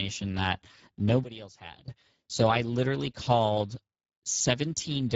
information that nobody else had. So I literally called 17